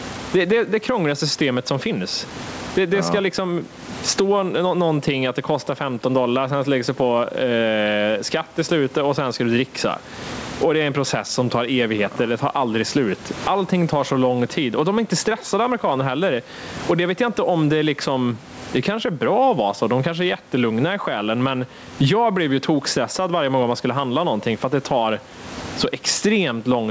det, det, det krångligaste systemet som finns. Det, det ja. ska liksom stå någonting att det kostar 15 dollar, sen läggs det på eh, skatt i slutet och sen ska du dricksa. Och det är en process som tar evigheter, det tar aldrig slut. Allting tar så lång tid och de är inte stressade amerikaner heller. Och det vet jag inte om det är liksom det kanske är bra att vara så. De kanske är jättelugna i själen, men jag blev ju tokstressad varje gång man skulle handla någonting för att det tar så extremt lång